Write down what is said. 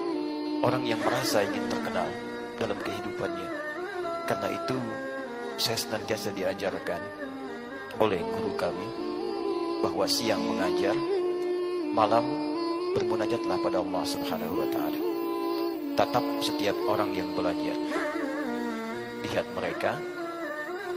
orang yang merasa ingin terkenal dalam kehidupannya karena itu saya senantiasa diajarkan oleh guru kami bahwa siang mengajar malam bermunajatlah pada Allah Subhanahu wa taala Tetap setiap orang yang belajar lihat mereka